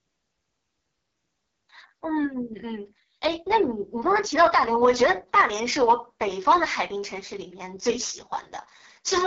嗯嗯，哎，那你你刚才提到大连，我觉得大连是我北方的海滨城市里面最喜欢的。其实